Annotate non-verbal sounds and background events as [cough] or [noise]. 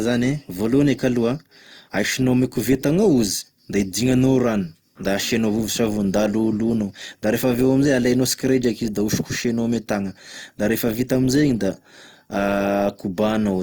zany, voalohany eky aloha asianao ame koveta agn'ao izy da idignanao rano da asianao vovosavony da aloalognanao, da refaveo amizay alainao tsikiraidraiky izy da osokosoinao ame tagna da refa vita amizay igny da [hesitation] kobànao